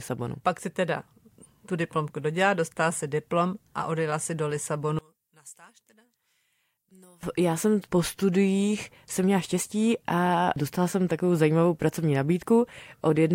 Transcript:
Lisabonu. Pak si teda tu diplomku dodělala, dostala si diplom a odjela si do Lisabonu na stáž teda? No, já jsem po studiích jsem měla štěstí a dostala jsem takovou zajímavou pracovní nabídku od jedné